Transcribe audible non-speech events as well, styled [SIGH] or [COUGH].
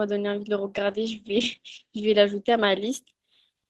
m'as donné envie de le regarder. Je vais, [LAUGHS] je vais l'ajouter à ma liste.